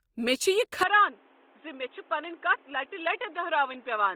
مےٚ چھ یہ کھران ز مےٚ چھےٚ پنٕنۍ کتھ لٹہ لٹہ دہراوٕنۍ پٮ۪وان۔